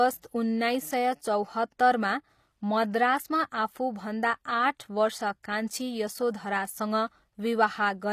अगस्त उन्नाइस सय चौहत्तरमा मद्रासमा आफूभन्दा आठ वर्ष कान्छी यशोधरासँग विवाह